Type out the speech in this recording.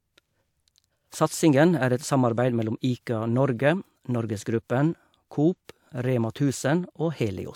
Satsingen er et samarbeid mellom ICA-Norge , NorgesGruppen, Coop , Rema 1000 og Helios.